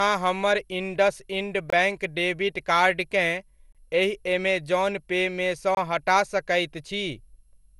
अहाँ हमर IndusInd bank debit card केँ एहि ऐमेज़ौन पे मे सँ हटा सकैत छी?